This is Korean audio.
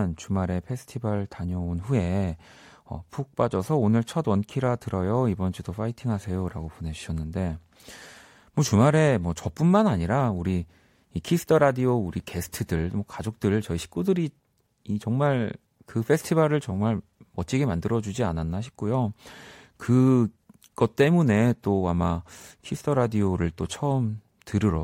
주말에 페스티벌 다녀온 후에 어, 푹 빠져서 오늘 첫 원키라 들어요. 이번 주도 파이팅 하세요. 라고 보내주셨는데, 뭐 주말에 뭐 저뿐만 아니라 우리 이 키스터 라디오 우리 게스트들, 뭐 가족들, 저희 식구들이 이 정말 그 페스티벌을 정말 멋지게 만들어주지 않았나 싶고요. 그것 때문에 또 아마 키스터 라디오를 또 처음 들으러